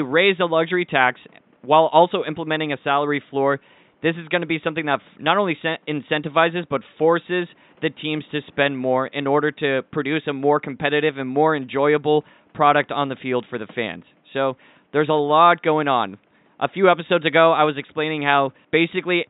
raise the luxury tax while also implementing a salary floor, this is going to be something that not only incentivizes, but forces the teams to spend more in order to produce a more competitive and more enjoyable product on the field for the fans. So there's a lot going on. A few episodes ago, I was explaining how basically